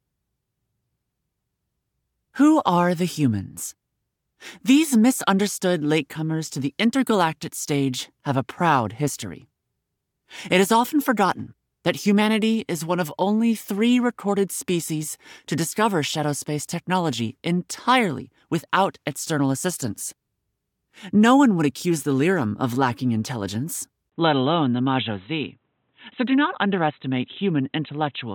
Who are the humans? These misunderstood latecomers to the intergalactic stage have a proud history. It is often forgotten that humanity is one of only three recorded species to discover shadow space technology entirely without external assistance. No one would accuse the Lyrum of lacking intelligence, let alone the Majo Z so do not underestimate human intellectual